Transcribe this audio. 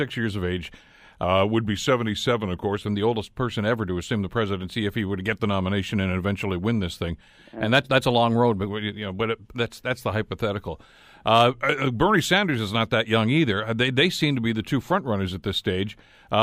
years of age, uh, would be 77, of course, and the oldest person ever to assume the presidency if he were to get the nomination and eventually win this thing. And that, that's a long road, but you know, but it, that's that's the hypothetical. Uh, uh, uh Bernie Sanders is not that young either. Uh, they they seem to be the two front runners at this stage.